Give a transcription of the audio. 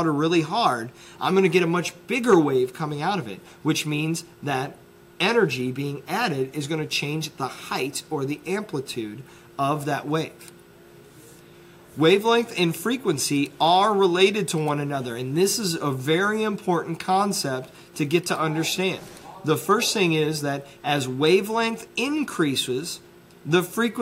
really hard, I'm going to get a much bigger wave coming out of it, which means that energy being added is going to change the height or the amplitude of that wave. Wavelength and frequency are related to one another, and this is a very important concept to get to understand. The first thing is that as wavelength increases, the frequency